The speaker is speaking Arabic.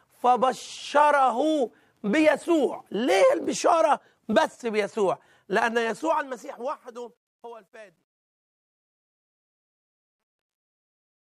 فبشره بيسوع ليه البشاره بس بيسوع لان يسوع المسيح وحده هو الفادي ربنا